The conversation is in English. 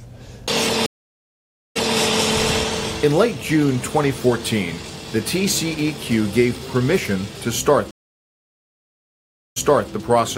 In late June 2014, the TCEQ gave permission to start the process.